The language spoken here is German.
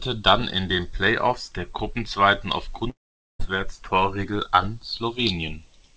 dann in den Playoffs der Gruppenzweiten aufgrund Auswärtstorregel an Slowenien.